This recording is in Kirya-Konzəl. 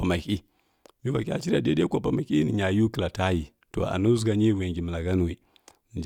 pamahə miulahə shirya daidai kula pamuhə miuluhə shirya daidai kʊa pamahə ninya yiu kəla tayi to anuʒu ganyi ula ngi malahə nuwi nija